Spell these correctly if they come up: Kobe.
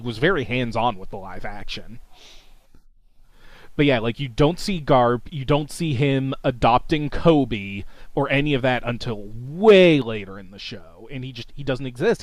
was very hands on with the live action. But yeah, like you don't see Garp, you don't see him adopting Kobe or any of that until way later in the show, and he just he doesn't exist.